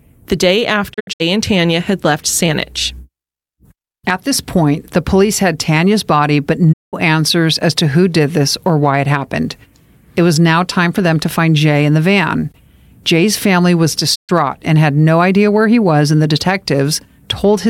the day after Jay and Tanya had left Saanich. At this point, the police had Tanya's body, but no answers as to who did this or why it happened. It was now time for them to find Jay in the van. Jay's family was distraught and had no idea where he was, and the detectives told his